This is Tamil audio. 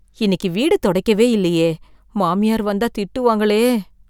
இன்னைக்கு வீடு துடைக்கவே இல்லயே, மாமியார் வந்தா திட்டுவாங்களே.